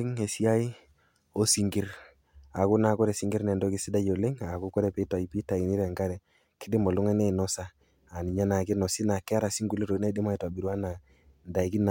oleng' esiai oo sinkir akuu naa ore sinkir naa entoki sidai oleng' aaku ore pee itayuni tenkare, kiidim oltungani ainosa aa ninye inosi, keeta sii kulie tokitin naidim aitobiru aa indaikin